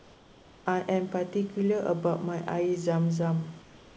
I am particular about my Air Zam Zam